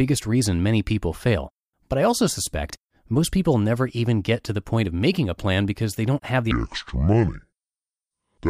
biggest reason many people fail, but I also suspect most people never even get to the point of making a plan because they don't have the extra money. That